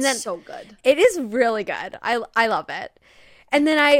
then so good. It is really good. I I love it. And then I